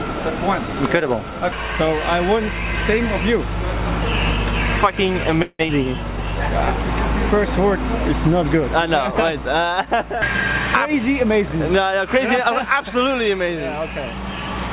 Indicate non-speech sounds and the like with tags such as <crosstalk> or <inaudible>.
That's one. Incredible. Okay. So I won same of you. Fucking amazing. First word is not good. I know, <laughs> right. Uh, <laughs> crazy amazing. No, no, crazy, <laughs> absolutely amazing. Yeah, okay.